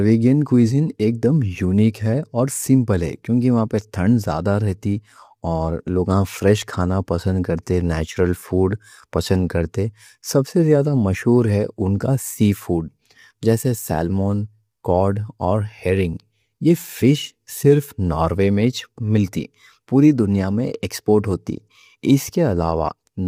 نورویجین کوزین ایکدم یونیک ہے اور سمپل ہے، کیوں کہ وہاں پہ تھنڈ زیادہ رہتی اور لوگاں فریش کھانا پسند کرتے۔ نیچرل فُوڈ پسند کرتے، سب سے زیادہ مشہور ہے ان کا سی فُوڈ۔ جیسے سیلمون، کورڈ اور ہیرنگ، یہ فِش صرف نوروی میں ملتی، پوری دنیا میں ایکسپورٹ ہوتی۔ اس کے علاوہ